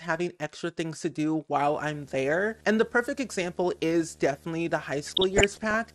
having extra things to do while I'm there. And the perfect example is definitely the high school years pack